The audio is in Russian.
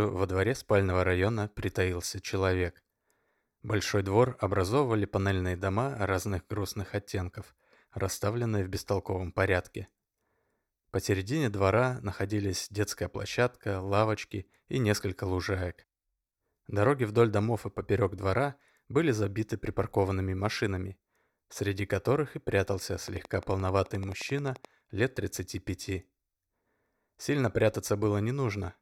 во дворе спального района притаился человек. Большой двор образовывали панельные дома разных грустных оттенков, расставленные в бестолковом порядке. Посередине двора находились детская площадка, лавочки и несколько лужаек. Дороги вдоль домов и поперек двора – были забиты припаркованными машинами, среди которых и прятался слегка полноватый мужчина лет 35. Сильно прятаться было не нужно.